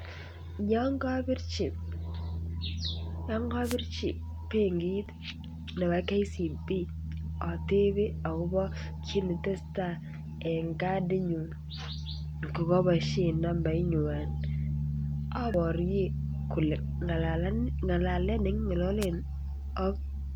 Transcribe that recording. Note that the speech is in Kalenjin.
Yon kobirchi yon kobirchi benkit nebo Kenya Commercial Bank otebe akobo kit netesetai en kadit nyun kokoboisien nambait nywan oborien kole ng'alalet nekingololen ak